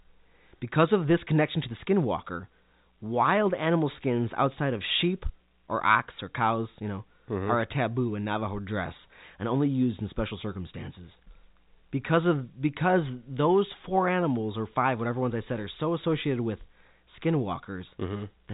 Because of this connection to the skinwalker, wild animal skins outside of sheep or ox or cows, you know, mm-hmm. are a taboo in Navajo dress and only used in special circumstances. Because of because those four animals or five, whatever ones I said, are so associated with skinwalkers, mm-hmm. they